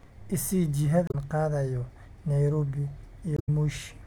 i sii jihada aadayo nairobi iyo gariimoshi